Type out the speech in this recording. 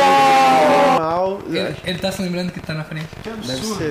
Uau! Ele, ele tá se lembrando que tá na frente. Que absurdo. Deve ser.